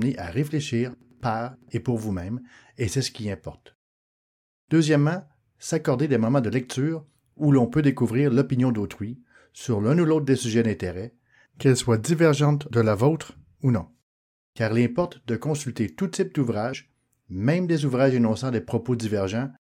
amener à réfléchir par et pour vous-même, et c'est ce qui importe. Deuxièmement, s'accorder des moments de lecture où l'on peut découvrir l'opinion d'autrui sur l'un ou l'autre des sujets d'intérêt, qu'elle soit divergente de la vôtre ou non. Car il importe de consulter tout type d'ouvrage, même des ouvrages énonçant des propos divergents,